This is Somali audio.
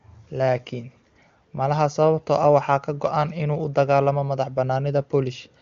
Laakiin - malaha sababtoo ah waxa ka go'an inuu u dagaalamo madaxbannaanida Polish,